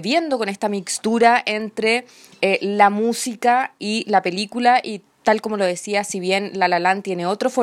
atreviendo con esta mixtura entre eh, la música y la película y tal como lo decía, si bien La La Land tiene otro